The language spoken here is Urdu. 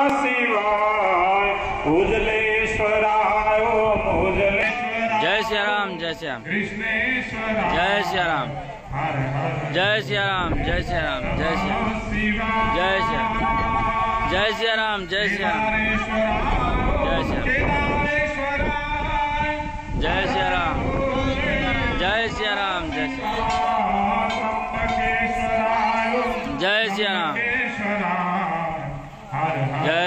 جی شری رام جی شرام جی شری رام جی شری رام جی شری رام جی شرام جی شری رام جی شری رام جی شی رام جی شام جی شری رام جی شری رام جی شری رام جی شری رام جی